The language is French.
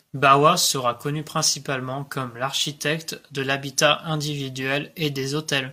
Bawa sera connu principalement comme l'architecte de l'habitat individuel et des hôtels.